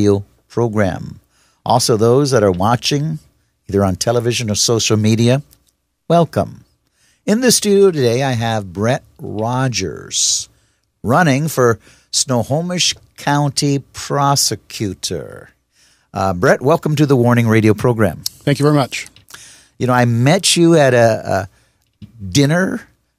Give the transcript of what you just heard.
program. Also, those that are watching, either on television or social media, welcome. In the studio today, I have Brett Rogers running for Snohomish County Prosecutor. Uh, Brett, welcome to the Warning Radio program. Thank you very much. You know, I met you at a, a dinner